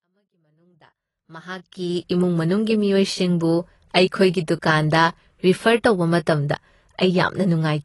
ꯑꯃꯒꯤ ꯃꯅꯨꯡꯗ ꯃꯍꯥꯛꯀꯤ ꯏꯃꯨꯡ ꯃꯅꯨꯡꯒꯤ ꯃꯤꯑꯣꯏꯁꯤꯡꯕꯨ ꯑꯩꯈꯣꯏꯒꯤ ꯗꯨꯀꯥꯟꯗ ꯔꯤꯐꯔ ꯇꯧꯕ ꯃꯇꯝꯗ ꯑꯩ ꯌꯥꯝꯅ ꯅꯨꯡꯉꯥꯏꯈꯤ꯫